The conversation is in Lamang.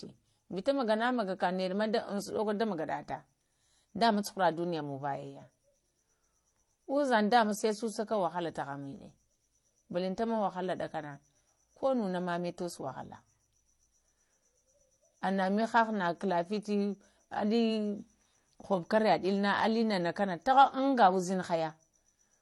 magana magaka naɗa ma unsuɗoko da maganata da ma cuhura-duniya munvaya, uzan da sai susa ko wahala tadiya balantanəma wahala ɗakana anna mihaha na kala fiti alə ko kara ɗələna kana taghaŋ inga uzinhaga